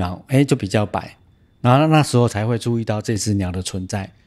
毛哎就比较白，然后那时候才会注意到这只鸟的存在。